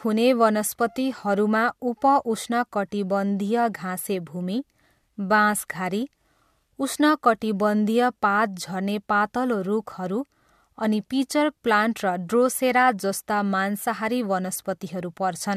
हुने वनस्पतिहरूमा उप उष्णकटिबन्धीय घाँसे भूमि, बाँसघारी, उष्णकटिबन्धीय पात झर्ने पातलो रुखहरू अनि पिचर प्लान्ट र ड्रोसेरा जस्ता मांसाहारी वनस्पतिहरू पर्छन्।